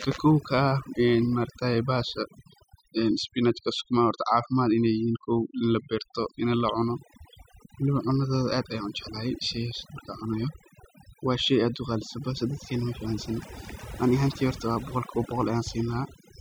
ka kow ah een maaragtaye bahasha spinachka, sukuma cafimad in ay yihin kow, ini laberto, ini lacuno waliba cunadoda aad ayan u jeclahay sheyaan markan cunayo waa sheey aad u qalisan balse dadkena mafahansano ani ahantey horto boqolkiba boqol ayan sinna